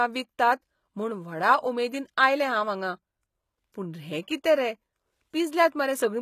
विकतात म्हूण व्हडा उमेदीन आयलें हांव हांगां. पूण हें कितें रे, पिंजल्यांत मरे सगळीं